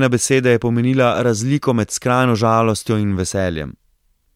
beseda je pomenila razliko med skrajno žalostjo in veseljem.